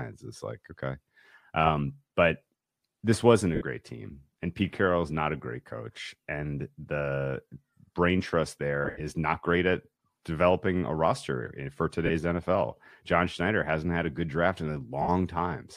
Lions. It's like, okay. Um, but this wasn't a great team. And Pete Carroll is not a great coach. And the brain trust there is not great at developing a roster for today's NFL. John Schneider hasn't had a good draft in a long time.